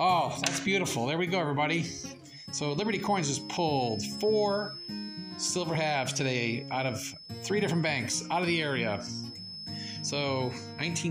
Oh, that's beautiful. There we go, everybody. So Liberty Coins has pulled four silver halves today out of three different banks out of the area. So